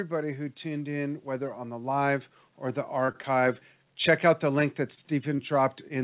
everybody who tuned in, whether on the live or the archive. Check out the link that Steven dropped in